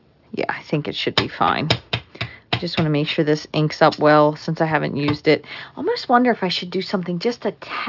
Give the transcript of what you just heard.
Yeah, I think it should be fine. Just want to make sure this inks up well since I haven't used it. Almost wonder if I should do something just a tad